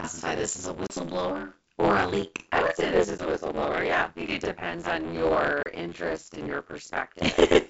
classify this as a whistleblower or a leak? I would say this is a whistleblower, yeah. I think it depends on your interest and your perspective.